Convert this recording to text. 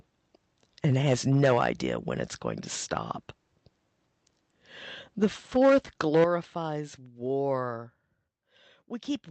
and has no idea when it's going to stop. The fourth glorifies war. We keep